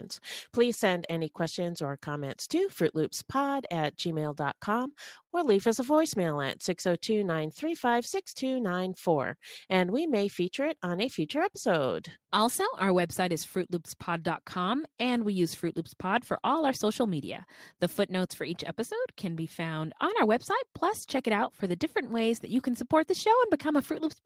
Please send any questions or comments to fruitloopspod at gmail.com or leave us a voicemail at 602 935 6294, and we may feature it on a future episode. Also, our website is fruitloopspod.com and we use Fruit Loops Pod for all our social media. The footnotes for each episode can be found on our website. Plus, check it out for the different ways that you can support the show and become a Fruit Loops